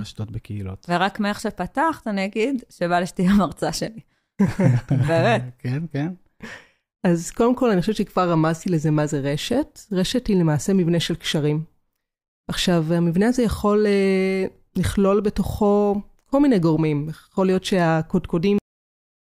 לרשתות בקהילות. ורק מאיך שפתחת, אני אגיד, שבא לשתי המרצה שלי. באמת. כן, כן. אז קודם כל, אני חושבת שכבר רמזתי לזה מה זה רשת. רשת היא למעשה מבנה של קשרים. עכשיו, המבנה הזה יכול אה, לכלול בתוכו כל מיני גורמים. יכול להיות שהקודקודים,